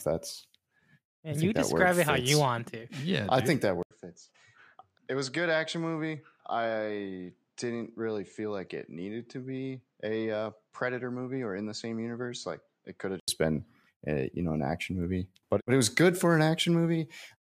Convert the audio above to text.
that's and you describe it how you want to. Yeah, I think that word fits. It was a good action movie. I didn't really feel like it needed to be a uh, predator movie or in the same universe. Like it could have just been, a, you know, an action movie. But, but it was good for an action movie.